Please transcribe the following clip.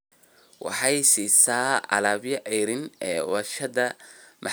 Waxay siisaa alaabada ceeriin ee warshadaha